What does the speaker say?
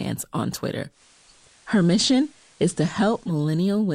on Twitter. Her mission is to help millennial